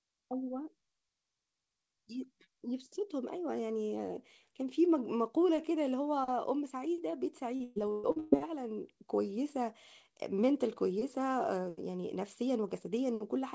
دي ي- يبسطهم ايوه يعني كان في مج- مقوله كده اللي هو ام سعيده بيت سعيد لو الام فعلا كويسه منتل كويسه آه، يعني نفسيا وجسديا وكل